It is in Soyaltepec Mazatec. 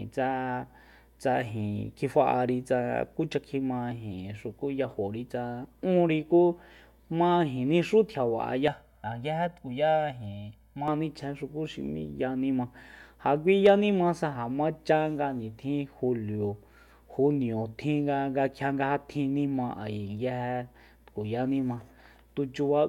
tsa- tsa ijin kjifa'ari tsa kucha kjima ijin xuku yajori tsa unri ku ma nixú tjiaba'e ya ja nguije tkuya ijin ma nichjen xuku xi m'í ya nima ja kui ya nimasa ja machá nga nitjin julio junio tjin nga- nga kjia nga ja tjin nima ayi nguje tkuya nima tuchuba